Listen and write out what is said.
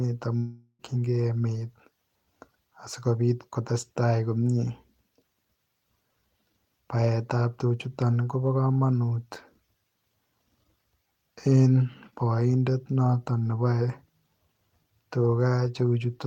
emet amun mokyinge emet asigopit kotestai komie. Baetab tuchuton kobo kamanut en boindet noton ne boe tuga cheuchuton